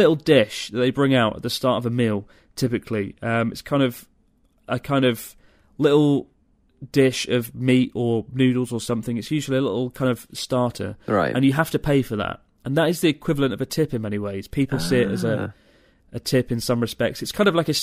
little dish that they bring out at the start of a meal. Typically, um, it's kind of a kind of little dish of meat or noodles or something. It's usually a little kind of starter, right? And you have to pay for that, and that is the equivalent of a tip in many ways. People ah. see it as a ah. a tip in some respects. It's kind of like a